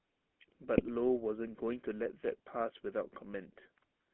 but low wasn't going to let that pass without comment